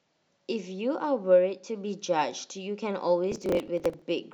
if you are worried to be judged you can always do IT with A big